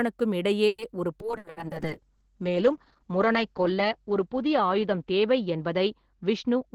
அரக்கனுக்கும் இடையே ஒரு போர் நடந்தது, மேலும் முரனைக் கொல்ல ஒரு புதிய ஆயுதம் தேவை என்பதை விஷ்ணு